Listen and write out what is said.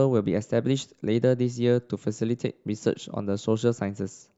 will be established later this year to facilitate research on the social sciences